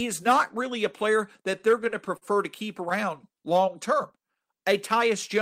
is not really a player that they're going to prefer to keep around long term? A Tyus